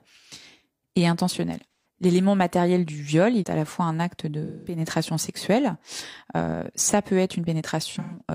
et intentionnel. L'élément matériel du viol est à la fois un acte de pénétration sexuelle. Euh, ça peut être une pénétration